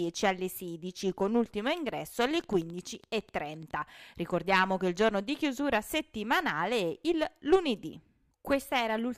10 alle 16 con ultimo ingresso alle 15.30. Ricordiamo che il giorno di chiusura settimanale è il lunedì. Questa era l'ultima